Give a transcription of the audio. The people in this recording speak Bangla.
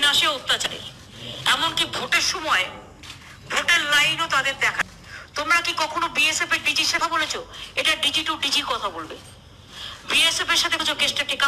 আসে অত্যাচারের এমনকি ভোটের সময় ভোটের লাইনও তাদের দেখা তোমরা কি কখনো বিএসএফ এর ডিজির সাথে কথা বলেছো এটা ডিজি টু ডিজি কথা বলবে বিএসএফ এর সাথে বলেছো কেসটা টেক